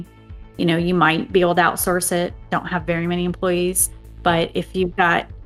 you know, you might be able to outsource it, don't have very many employees. But if you've got